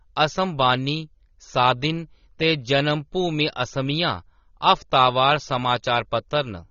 असम बानी, सादिन ते जनमभूमि असमिया हफ्तावार समाचार पत्तर न।